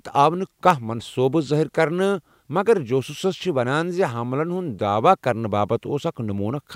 آو نہٕ كانہہ منصوبہٕ ظٲہِر كرنہٕ ، مگر جو سوُس چھِ ونان زِ حملن ہٗند دعوا كرنہٕ باپت اوس اكھ نموُنہٕ